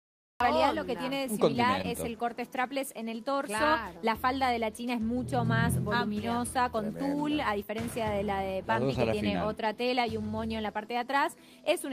realidad lo que tiene de similar es el corte strapless en el torso, la falda de la china es mucho más voluminosa, con tul, a diferencia de la de Pampi que tiene otra tela y un moño en la parte de atrás. Es un